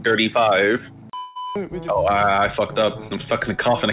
Dirty Five. Oh, I, I fucked up. I'm stuck in a coffin. I